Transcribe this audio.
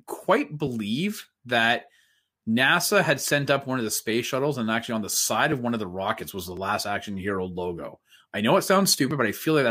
quite believe that NASA had sent up one of the space shuttles, and actually on the side of one of the rockets was the Last Action Hero logo. I know it sounds stupid, but I feel like that